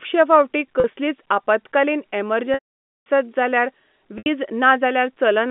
खूबशें फावटी कसलीच आपातकालीन एमरजन्सी आसात जाल्यार वीज ना जाल्यार चलना.